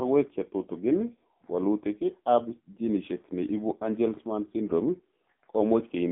kasarwek chetutigin, walutik ab genisiek neibu angelman syndrome komuch